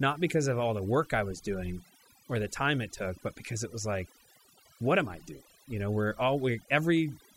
not because of all the work I was doing or the time it took, but because it was like, what am I doing? You know, we're all we every